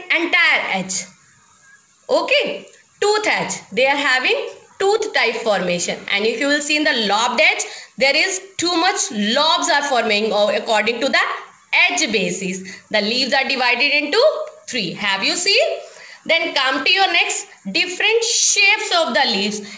entire edge. Okay, tooth edge. They are having tooth type formation and if you will see in the lobed edge, there is too much lobes are forming according to the edge basis. The leaves are divided into three. Have you seen? Then come to your next different shapes of the leaves.